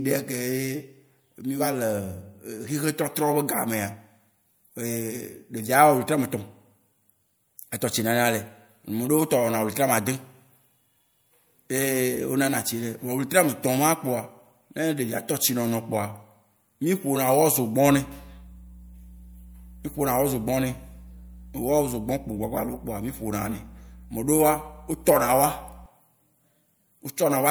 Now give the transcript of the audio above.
ɖea keye mí va le xexe trɔtrɔ be gamea, ɖevia awɔ ɣletri ame tɔ, wóa tɔ tsi nana lae. Ame ɖewo tɔ wɔna ɣletri ame ade, eye wó nana tsi lae. Vɔa ɣletri ame tɔ má kpoa, ne ɖevia tɔ tsi nono kpoa, mí ƒo na wɔ zogbɔn nɛ. Mí ƒo na wɔ zogbɔn nɛ. Ewɔ zogbɔn kpo gbagbalo kpoa mí ƒo na ne. Ame ɖewoa, wó tɔ na wɔa. Wó tsɔ na wɔa